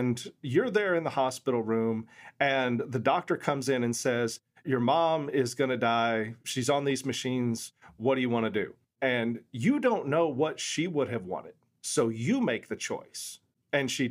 you're there in the hospital room, and the doctor comes in and says, Your mom is going to die. She's on these machines. What do you want to do? And you don't know what she would have wanted. So you make the choice, and she